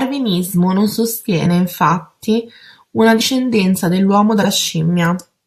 darwinismo non sostiene, infatti, una discendenza dell'uomo dalla scimmia.